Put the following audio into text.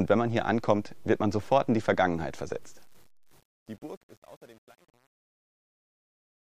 und wenn man hier ankommt, wird man sofort in die Vergangenheit versetzt. Die Burg ist außerdem klein genug, um im Minifigurenmaßstab